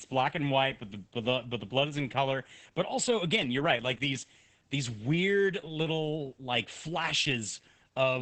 black and white, but the, but the but the blood is in color. But also, again, you're right. Like these these weird little like flashes of